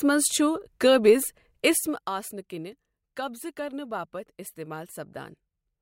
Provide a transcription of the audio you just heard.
منز چھٗ قٲبِض اِسم آسنہٕ كِنہِ قبضہٕ كرنہٕ باپت اِستعمال سپدان ۔